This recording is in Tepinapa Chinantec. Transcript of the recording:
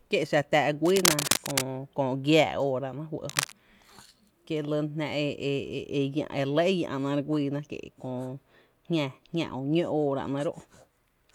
Kié’ xa tⱥⱥ’ guíína köö giⱥⱥ óora ‘néé’ fɇ’ jö kie’ lyna jná e e e llⱥ’na re lɇ re guíí na kie’ kö jñá o ñó óora ‘néé’ ro’.